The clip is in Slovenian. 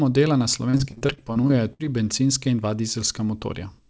modela na slovenski trg ponujajo tri bencinske in dva dizelska motorja.